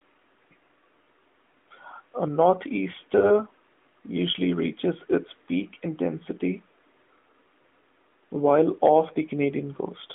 A nor'easter usually reaches its peak intensity while off the Canadian coast.